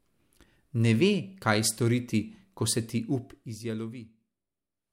Ne ve, kaj storiti, ko se ti up izjalovi.